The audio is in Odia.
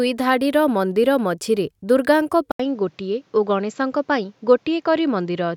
ଦୁଇଧାଡ଼ିର ମନ୍ଦିର ମଝିରେ ଦୂର୍ଗାଙ୍କ ପାଇଁ ଗୋଟିଏ ଓ ଗଣେଶଙ୍କ ପାଇଁ ଗୋଟିଏ କରି ମନ୍ଦିର